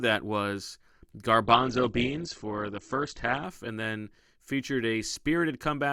that was garbanzo beans for the first half, and then featured a spirited comeback